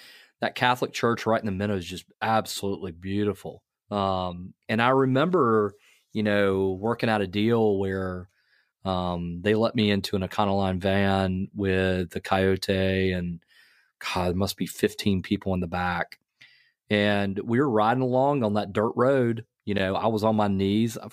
that Catholic church right in the middle is just absolutely beautiful. Um, and I remember, you know, working out a deal where um, they let me into an Econoline van with the Coyote and God, there must be 15 people in the back. And we were riding along on that dirt road. You know, I was on my knees